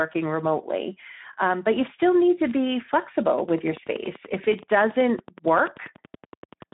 working remotely. Um, but you still need to be flexible with your space. If it doesn't work,